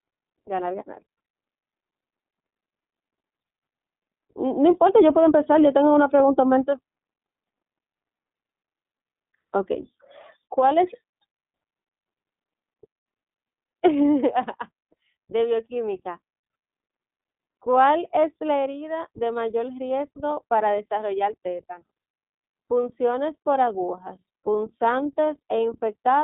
Ganar, ganar. N- No importa, yo puedo empezar, yo tengo una pregunta en mente. Ok, ¿cuál es de bioquímica? ¿Cuál es la herida de mayor riesgo para desarrollar tétanos? Punciones por agujas, punzantes e infectadas,